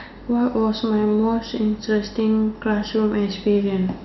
what was my most interesting classroom experience